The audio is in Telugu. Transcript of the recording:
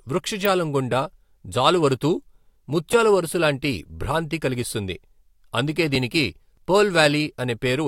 వృక్షజాలం గుండా జాలువరుతూ ముత్యాల వరుస లాంటి భ్రాంతి కలిగిస్తుంది, అందుకే దీనికి పెర్ల్ వ్యాలీ అనే పేరు